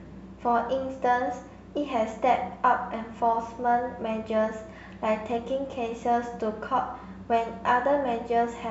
for instance it has stepped up enforcement measures like taking cases to court when other measures